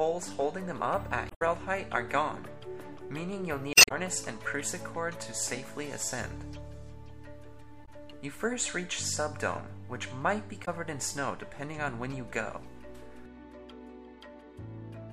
poles holding them up at height are gone, meaning you'll need harness and prusik cord to safely ascend. You first reach Subdome, which might be covered in snow depending on when you go.